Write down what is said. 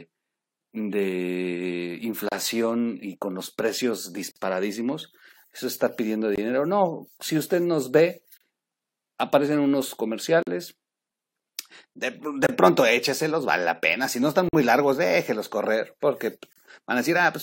de inflación y con los precios disparadísimos, eso está pidiendo dinero. No, si usted nos ve, aparecen unos comerciales. De, de pronto écheselos, vale la pena. Si no están muy largos, déjelos correr, porque Van a decir, ah, pues